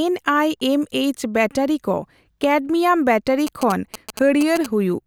ᱮᱱᱹ I M ᱹ H ᱵᱮᱴᱟᱨᱤᱠᱚ cadmium battery ᱠᱷᱚᱱ ᱦᱟᱹᱨᱭᱟᱹᱲ ᱦᱩᱭᱩᱜ ᱾